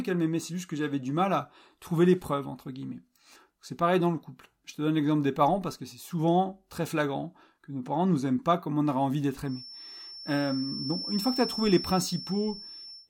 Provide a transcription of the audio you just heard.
qu'elle m'aimait. C'est juste que j'avais du mal à trouver les preuves entre guillemets. C'est pareil dans le couple. Je te donne l'exemple des parents parce que c'est souvent très flagrant que nos parents nous aiment pas comme on aurait envie d'être aimés. Euh, donc une fois que tu as trouvé les principaux